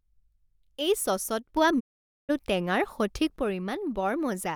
এই চচত পোৱা আৰু টেঙাৰ সঠিক পৰিমাণ বৰ মজা।